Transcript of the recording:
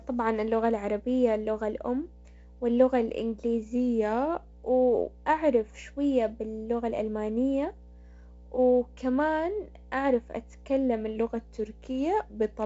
طبعا اللغة العربية، اللغة الام، واللغة الانجليزية، اعرف شوية باللغة الالمانية، وكمان اعرف اتكلم اللغة التركية